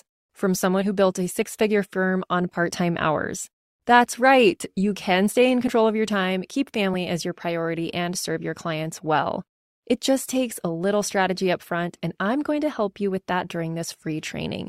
From someone who built a six figure firm on part time hours. That's right, you can stay in control of your time, keep family as your priority, and serve your clients well. It just takes a little strategy up front, and I'm going to help you with that during this free training.